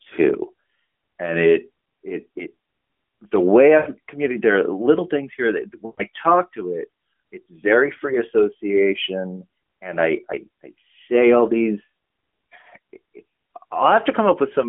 too. And it it it the way I've communicated, there are little things here that when I talk to it, it's very free association, and I I, I say all these I'll have to come up with some